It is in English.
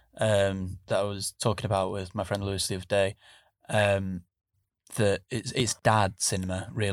um, that I was talking about with my friend Lewis the other day. Um, that it's it's dad cinema